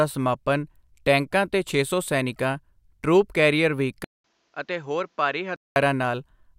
ਸਮਾਪਨ ਟੈਂਕਾਂ ਤੇ ਛੇ ਸੌ ਸੈਨਿਕਾਂ, ਟਰੂਪ ਕੈਰੀਅਰ ਵਹੀਕਲ ਅਤੇ ਹੋਰ ਭਾਰੀ ਹਥਿਆਰਾਂ ਨਾਲ